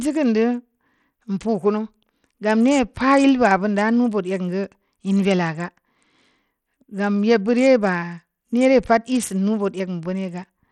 kun dō mpō hōnu gam ne' pii el ba bun da nun but ngə yen vēla ga gamye bure' ba ne' re' pa'at ēe sunu bōo ngə buni ga